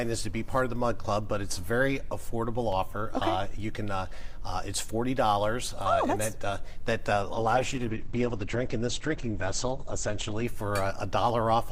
is to be part of the Mug Club, but it's a very affordable offer. Uh, okay. Uh, you can, uh, uh, it's $40, oh, and that, that allows you to be able to drink in this drinking vessel, essentially, for a, a, dollar off